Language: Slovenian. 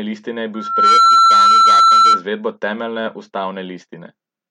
listine je bil sprejet ustavni zakon za izvedbo temeljne ustavne listine.